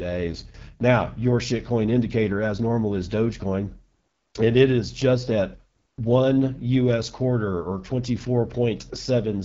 days. Now, your shitcoin indicator, as normal, is Dogecoin, and it is just at one US quarter or 24.7